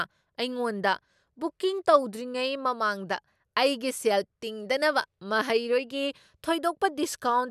ꯑꯩꯉꯣꯟꯗ ꯕꯨꯀꯤꯡ ꯇꯧꯗ꯭ꯔꯤꯉꯩ ꯃꯃꯥꯡꯗ ꯑꯩꯒꯤ ꯁꯦꯜ ꯇꯤꯡꯗꯅꯕ ꯃꯍꯩꯔꯣꯏꯒꯤ ꯊꯣꯏꯗꯣꯛꯄ ꯗꯤꯁꯀꯥꯎꯟꯠ